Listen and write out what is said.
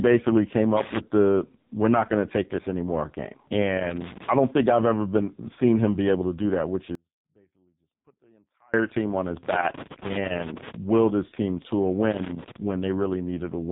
basically came up with the we're not going to take this anymore game. And I don't think I've ever been seen him be able to do that, which team on his back and willed his team to a win when they really needed a